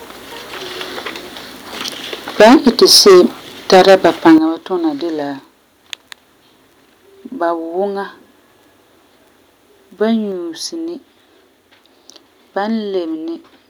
Ba n iti se'em tara ba paŋa wa tuna de la, ba wuga, ba n nyuuseni, ban lemeni,